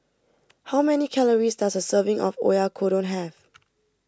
how many calories does a serving of Oyakodon have